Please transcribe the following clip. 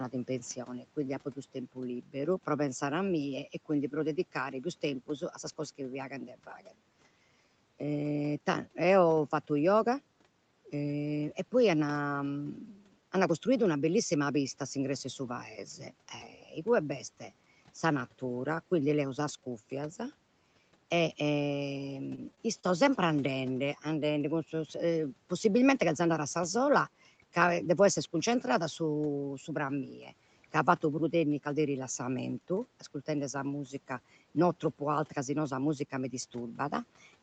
andada in pensione, quindi apo pius tempus liberu pro pensare a mie e quindi pro dedicare pius tempus a sas cosas chi mi piaghen de faghere, e eo fatto yoga e poi an an costruidu una bellissima pista a s'ingresso 'e su paese e igue b'est sa natura, quindi leo sas cuffias, e isto sempre andende andende cun sos possibilmente cherzo andare a sa sola, ca devo esser cuncentrada a su- subr'a mie ca fatto puru tecnicas de rilassamentu, ascurtende sa musica no troppu alta ca si no sa musica mi disturbat,